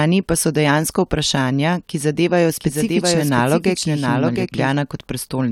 pa so dejansko vprašanja, ki zadevajo specifične naloge, ki jih ima Ljubljana kot prestolnica.